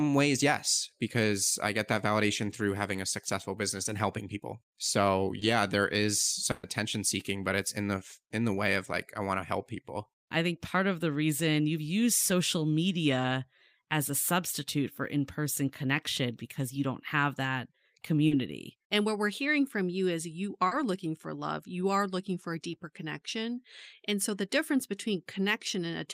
ways, yes, because I get that validation through having a successful business and helping people. So yeah, there is some attention seeking, but it's in the in the way of like I want to help people. I think part of the reason you've used social media as a substitute for in-person connection because you don't have that community. And what we're hearing from you is you are looking for love, you are looking for a deeper connection. And so the difference between connection and